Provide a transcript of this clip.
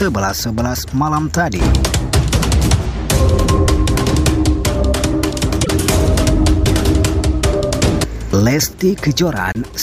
11.11 malam tadi. Lesti Kejora dan